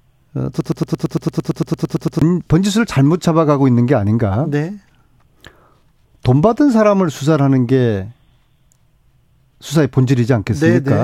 어, 번, 번짓을 잘못 잡아가고 있는 게 아닌가? 네. 돈 받은 사람을 수사를 하는 게 수사의 본질이지 않겠습니까? 네네.